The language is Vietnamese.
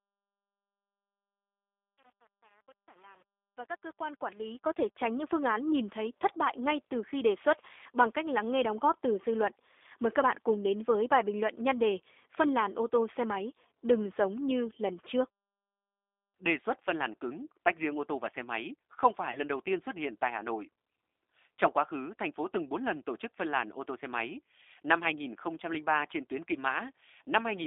gia giao thông còn chưa cao. Tuy nhiên dù khó vẫn phải làm và các cơ quan quản lý có thể tránh những phương án nhìn thấy thất bại ngay từ khi đề xuất bằng cách lắng nghe đóng góp từ dư luận. Mời các bạn cùng đến với bài bình luận nhan đề Phân làn ô tô xe máy đừng giống như lần trước. Đề xuất phân làn cứng, tách riêng ô tô và xe máy không phải lần đầu tiên xuất hiện tại Hà Nội trong quá khứ, thành phố từng 4 lần tổ chức phân làn ô tô xe máy, năm 2003 trên tuyến Kim Mã, năm